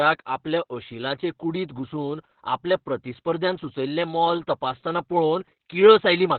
आपल्या अशिलाचे कुडींत घुसून आपल्या प्रतिस्पर्ध्यान सुचयल्लें मोल तपासतना पळोवन किळस आयली